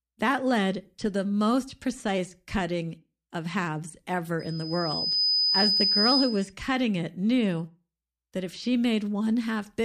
That led to the most precise cutting of halves ever in the world, as the girl who was cutting it knew that if she made one half